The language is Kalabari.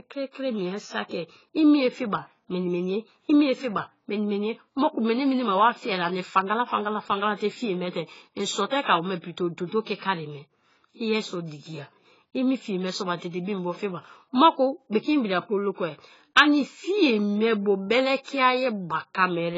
kri kri mie saki, i mie fi ba miniye, ime fiba mini ye. Moku mene-mene ma wa fi ani fangala, fangala, fangala, te fie me te i sor te ke awome prite ododo kika ye me; iye so dikia ime fie me sor ba dede bio mbo fiba; moku bekin biriapu olu ko-a ani fie me bu bele ki-a ba kam